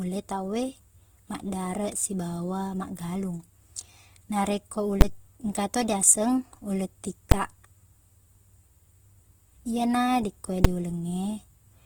naulle tau e maddareq sibawa maggalung. Narekko uleng- engka to diaseng uleng tikkaq. Iyena dikkue diuleng e